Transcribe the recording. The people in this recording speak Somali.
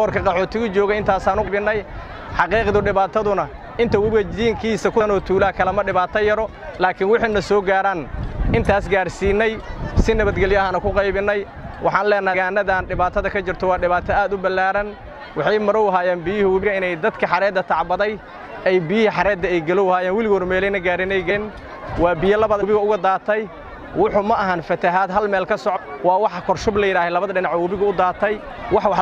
qaxootigu jooga intaasaan u qaybinnay xaqiiqdu dhibaataduna inta diinkiisa ku teedsanoo tuulaha kalama dhibaato yaro laakiin wixayna soo gaaraan intaas gaarsiinnay si nabadgelyahana ku qaybinnay waxaan leenahay deegaanadan dhibaatada ka jirto waa dhibaato aad u ballaaran waxay marow haayeen biyihii webiga inay dadka xareedda tacbaday ay biyihii xareedda ay gelow haayeen weligoor meelayna gaareen ay gaareen waa biyo labada webiga uga daatay wuxuu ma ahan fatahaad hal meel ka socoto waa wax korshub la yidhaahay labada dhinac oo webiga u daatay wax wax